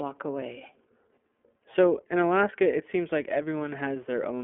walk away. So, in Alaska, it seems like everyone has their own